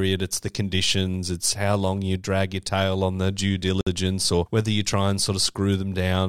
it's the conditions, it's how long you drag your tail on the due diligence, or whether you try and sort of screw them down